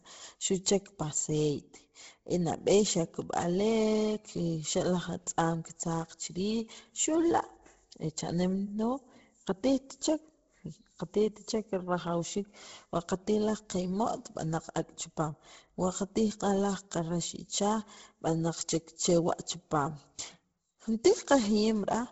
xu' chek pi aceite e nab'eey xa' kib'aleek xa' laj atz'aam kitzaq chi riij xu' la' e cha'neem no qatijt chek qatijt chek rajawxiik wa qatij laj qimo't b'anaq ak' chipaam wa qatij qaj rax ichaaj b'anaq chek chewa' chipaam juntir qajiyim